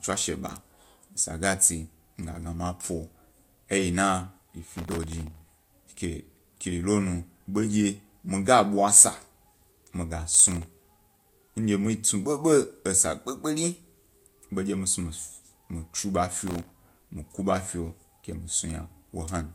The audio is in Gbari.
tswashe ḃa esa ga tsi mi ga gna ma po, eyi na. Fi jni ke, ke eyi lonu, ḃendye mi bwa sa mi gas nu, ndye mi snu ḃoḃom esa gbo-gbori, mi snu fi, mi tsu ḃa fi wo, mi ku fiwo yna hna. nke mi snu yna